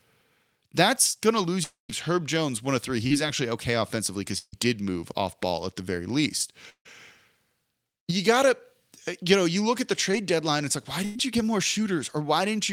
That's going to lose games. Herb Jones, 1 of 3. He was actually okay offensively because he did move off ball at the very least. You got to you know, you look at the trade deadline, it's like, why didn't you get more shooters or why didn't you